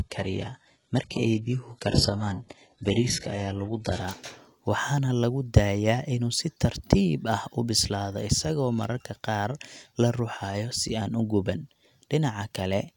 karkariyaa, marka ay biyuhu karsamaan, bariiska ayaa lagu daraa, waxaana lagu daayaa inuu si tartiib ah u bislaado isagoo mararka qaar la ruxayo si aanu u guban. Dhinaca kale,